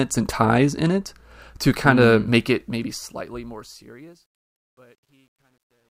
and ties in it to kind of mm. Mm-hmm. make it maybe slightly more serious. But he kind of said